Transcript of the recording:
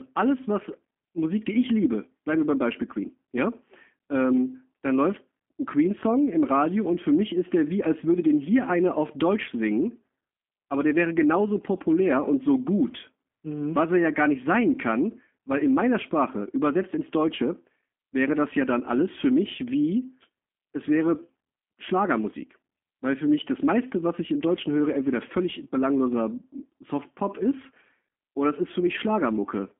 alles, was Musik, die ich liebe, bleiben wir beim Beispiel Queen, ja, ähm, dann läuft Queen-Song im Radio und für mich ist der wie, als würde den hier eine auf Deutsch singen, aber der wäre genauso populär und so gut, mhm. was er ja gar nicht sein kann, weil in meiner Sprache, übersetzt ins Deutsche, wäre das ja dann alles für mich wie, es wäre Schlagermusik. Weil für mich das meiste, was ich im Deutschen höre, entweder völlig belangloser Softpop ist oder es ist für mich Schlagermucke,